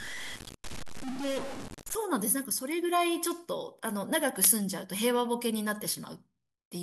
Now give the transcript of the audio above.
本当そうなんです。なんかそれぐらいちょっと、あの、長く住んじゃうと平和ボケになってしまうってい